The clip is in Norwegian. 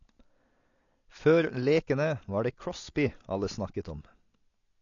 Før lekene var det Crosby alle snakket om.